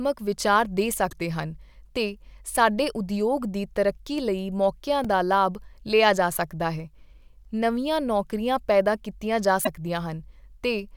ਵਿਚਾਰ ਦੇ ਸਕਦੇ ਹਨ ਤੇ ਸਾਡੇ ਉਦਯੋਗ ਦੀ ਤਰੱਕੀ ਲਈ ਮੌਕਿਆਂ ਦਾ ਲਾਭ ਲਿਆ ਜਾ ਸਕਦਾ ਹੈ, ਨਵੀਂਆਂ ਨੌਕਰੀਆਂ ਪੈਦਾ ਕੀਤੀਆਂ ਜਾ ਸਕਦੀਆਂ ਹਨ ਤੇ